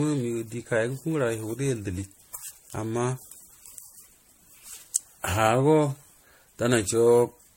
nga di farai kayagə ga yagottə iyel dili ammahago dana cho